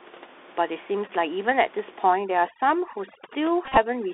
but it seems like even at this point there are some who still haven't